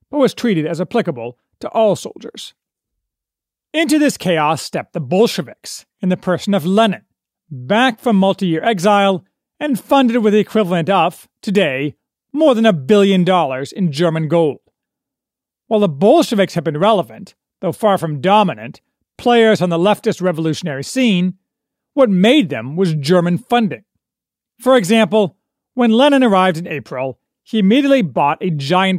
but was treated as applicable to all soldiers. Into this chaos stepped the Bolsheviks, in the person of Lenin, back from multi year exile and funded with the equivalent of, today, more than a billion dollars in German gold. While the Bolsheviks had been relevant, though far from dominant, players on the leftist revolutionary scene, what made them was German funding. For example, when Lenin arrived in April, he immediately bought a giant